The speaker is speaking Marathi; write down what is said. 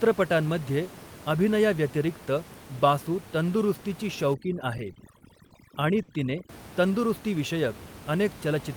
चित्रपटांमध्ये अभिनयाव्यतिरिक्त बासू तंदुरुस्तीची शौकीन आहे आणि तिने तंदुरुस्तीविषयक अनेक